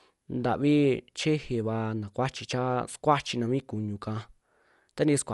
ntavii chejeeva na kuachi chaa sukuachina mi kuñu kaa, tantii